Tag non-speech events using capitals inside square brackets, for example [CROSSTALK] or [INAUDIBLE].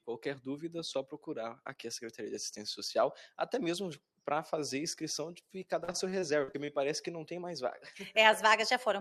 qualquer dúvida, só procurar aqui a Secretaria de Assistência Social, até mesmo para fazer inscrição tipo, e cadastro reserva, porque me parece que não tem mais vaga. [LAUGHS] É, as vagas já foram